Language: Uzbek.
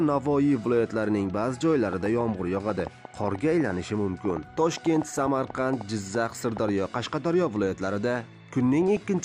Navoiy viloyatlarining ba'zi joylarida yomg'ir yog'adi. Qorga aylanishi mumkin. Toshkent, Samarqand, Jizzax, Sirdaryo, Qashqadaryo viloyatlarida Kunning ikkinchi